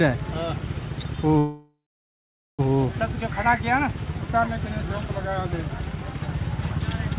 गिरा है हाँ। ओहो ट्रक जो खड़ा किया ना उतारने के लिए जंप लगाया दे